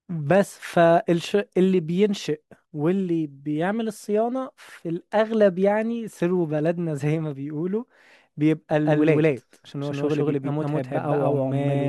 بس فالش اللي بينشئ واللي بيعمل الصيانة في الأغلب يعني سروا بلدنا زي ما بيقولوا بيبقى الولاد عشان هو شغل بيبقى متعب بقى وعمال